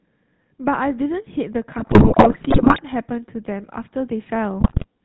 but I didn't hit the couple or see what happened to them after they fell